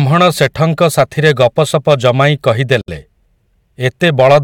ବ୍ରାହ୍ମଣ ଶେଠଙ୍କ ସାଥିରେ ଗପସପ ଜମାଇ କହିଦେଲେ, ଏତେ ବଳଦ